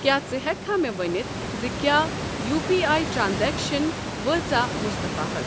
کیٛاہ ژٕ ہٮ۪کہٕ مےٚ ؤنِتھ زِ کیٛاہ یو پی آٮٔی ٹرانزیکشن وٲژاہ مُصطفیٰ ہَس؟